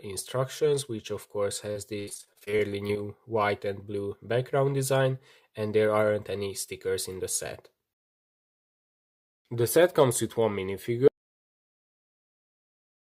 instructions, which of course has this fairly new white and blue background design, and there aren't any stickers in the set. The set comes with one minifigure.